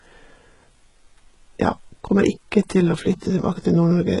Ja, kommer ikke til å flytte tilbake til Nord-Norge.